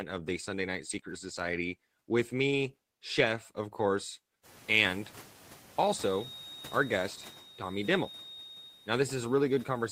of the Sunday Night Secret Society with me, Chef, of course, and also our guest, Tommy Dimmel. Now, this is a really good conversation